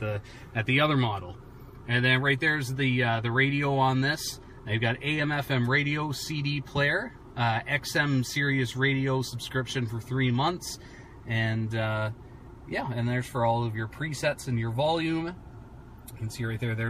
the, at the other model. And then right there's the uh, the radio on this. They've got AM/FM radio, CD player, uh, XM Sirius radio subscription for three months, and uh, yeah, and there's for all of your presets and your volume. You can see right there. There's